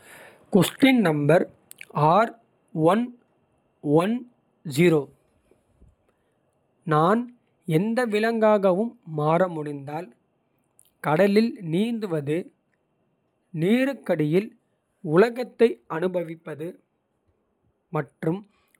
நான் எந்த விலங்காகவும் மாற முடிந்தால் கடலில் நீந்துவது. நீருக்கடியில் உலகத்தை அனுபவிப்பது மற்றும்.